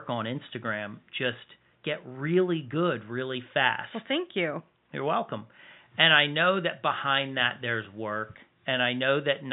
on Instagram just get really good really fast. Well, thank you. You're welcome. And I know that behind that there's work. And I know that